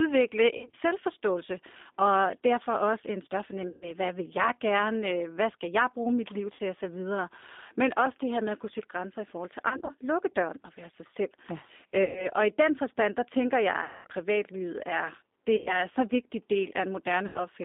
udvikle en selvforståelse, og derfor også en større fornemmelse hvad vil jeg gerne, øh, hvad skal jeg bruge mit liv til osv. Men også det her med at kunne sætte grænser i forhold til andre, lukke døren og være sig selv. Ja. og i den forstand, der tænker jeg, privatlivet er det er så vigtig del af en moderne opfældelse,